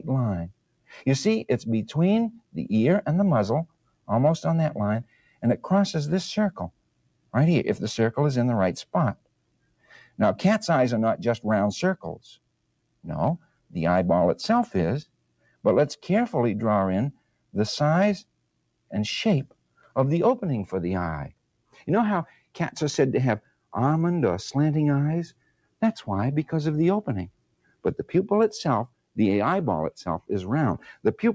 line. You see, it's between the ear and the muzzle, almost on that line, and it crosses this circle right here, if the circle is in the right spot. Now, cat's eyes are not just round circles. No, the eyeball itself is, but let's carefully draw in the size and shape of the opening for the eye. You know how cats are said to have almond or slanting eyes? That's why, because of the opening. But the pupil itself, the eyeball itself, is round. The pupil,